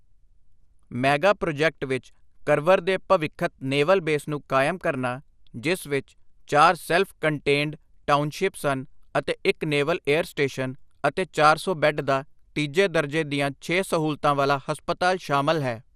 Mega project ਵਿੱਚ ਕਰਵਰ ਦੇ ਭਵਿੱਖਤ ਨੇਵਲ ਬੇਸ ਨੂੰ ਕਾਇਮ ਕਰਨਾ, ਜਿਸ ਵਿੱਚ ਚਾਰ ਸੈਲਫ ਕੰਟੇਨਡ ਟਾਊਨਸਿ਼ਪ ਸਨ ਅਤੇ ਇੱਕ ਨੇਵਲ ਏਅਰ ਸਟੇਸ਼ਨ ਅਤੇ ਚਾਰ ਸੌ ਬੈੱਡ ਦਾ ਤੀਜੇ ਦਰਜੇ ਦੀਆਂ ਛੇ ਸਹੂਲਤਾਂ ਵਾਲਾ ਹਸਪਤਾਲ ਸ਼ਾਮਲ ਹੈ।